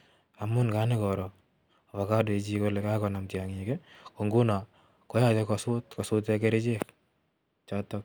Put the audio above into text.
amuu kanyo koraa ovacado chechii kole kakonam tyongik ko ngunoo kokagonyoo kosute e gerichek chotok